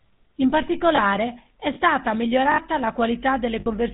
In particolare, è stata migliorata la qualità delle conversioni